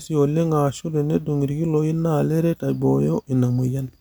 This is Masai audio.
oleng ashu tenedung' irkiloi naa leret aibooyo ina moyian